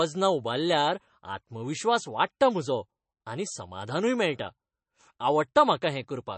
वजनां उबारल्यार आत्मविश्वास वाडटा म्हजो आनी समाधानूय मेळटा. आवडटा म्हाका हें करपाक.